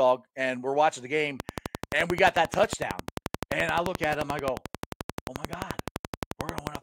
Dog, and we're watching the game, and we got that touchdown. And I look at him, I go, "Oh my god, we're gonna win a